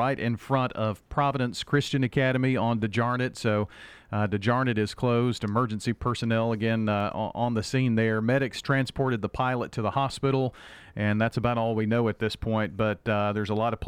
right in front of Providence Christian Academy on DeJarnette, so uh, is closed. Emergency personnel again uh, on the scene there. Medics transported the pilot to the hospital, and that's about all we know at this point. But uh, there's a lot of